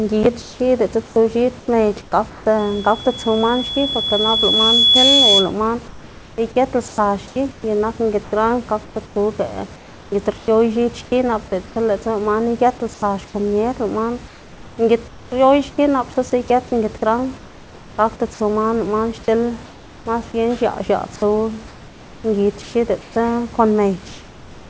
ngid xki diꞌltsa tsu x̱id mec̲h̲ gakda gakda tsu man xki porke nap lëꞌ man til o lëꞌ man igëtlsa xki, x̱iꞌk nak ngid granj gakda tsuga ngid krioy x̱id xki nap diꞌltsa diꞌltsa lëꞌ man igëtlsa xkomier lëꞌ man. Ngid krioy xki nap xnusa igët ngid granj, gakda tsu man lëꞌ man xdil, mas bien x̱aꞌ x̱aꞌ tsu ngid xki diꞌltsa kon mec̲h̲.